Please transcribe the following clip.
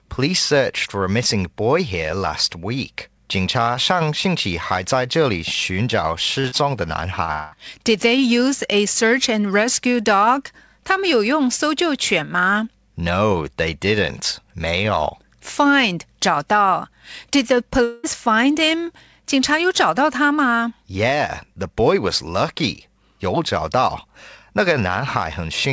Police searched for a missing boy here last week. 警察上星期还在这里寻找失踪的男孩。Did they use a search and rescue dog? 他们有用搜救犬吗？No, they didn't. 没有。Find 找到。Did the police find him? 警察有找到他吗？Yeah, the boy was lucky. 有找到。那个男孩很幸